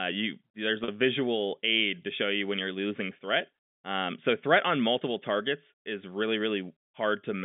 uh, you there's a visual aid to show you when you're losing threat. Um, so threat on multiple targets is really really hard to